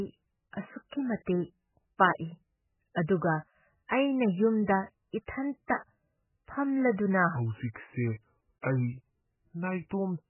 ꯑꯁꯨꯛꯀꯤ ꯃꯇꯤꯛ ꯄꯥꯛꯏ ꯑꯗꯨꯒ ꯑꯩꯅ ꯌꯨꯝꯗ ꯏꯊꯟꯇ ꯐꯝꯂꯗꯨꯅ ꯍꯧꯖꯤꯛꯁꯦ ꯑꯩ ꯅꯥꯏꯇꯣꯝ